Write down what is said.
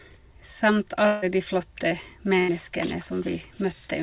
Samt alle de flotte menneskene som vi møtte